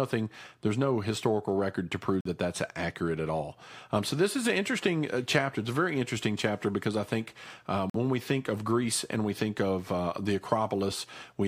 nothing, there's no historical record to prove that that's accurate at all. Um, so this is an interesting uh, chapter. It's a very interesting chapter because I think um, when we think of Greece and we think of uh, the Acropolis, we